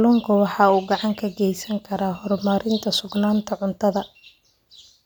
Kalluunku waxa uu gacan ka geysan karaa horumarinta sugnaanta cuntada.